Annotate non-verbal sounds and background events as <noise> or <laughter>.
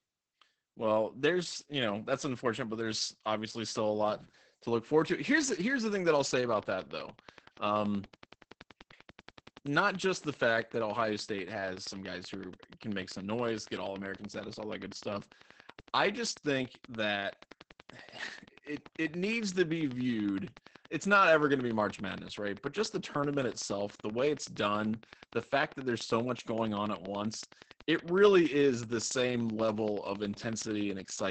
Well, there's you know that's unfortunate, but there's obviously still a lot to look forward to. Here's the here's the thing that I'll say about that though. Um, not just the fact that Ohio State has some guys who can make some noise, get all American status, all that good stuff. I just think that <sighs> it it needs to be viewed. It's not ever going to be March Madness, right? But just the tournament itself, the way it's done, the fact that there's so much going on at once, it really is the same level of intensity and excitement